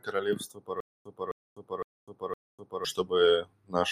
Королевство порой чтобы наши